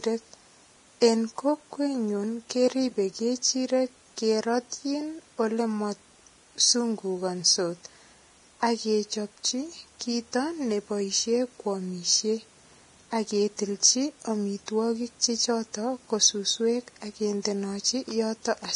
en kokwenyun keribei kechirek kerotyin ole masungukonsot akechopchin kito neboishe kwomishei aketilji omitwokik che choto ko suswek akendenochi yoto